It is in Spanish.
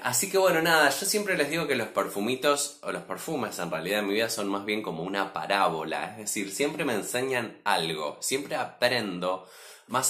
así que bueno, nada, yo siempre les digo que los perfumitos, o los perfumes en realidad en mi vida son más bien como una parábola, es decir, siempre me enseñan algo, siempre aprendo más